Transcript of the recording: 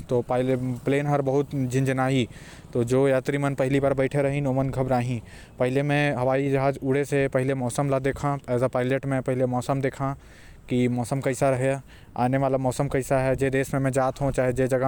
त पहिले त मै यात्री मन ल सावधान आऊ शांत करही आऊ सबसे पहिले जहाज उड़ाए से पहिले मौसम के जानकारी